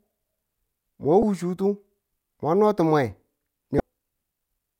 Mwa wu chuutu mwa nu ti mwe ne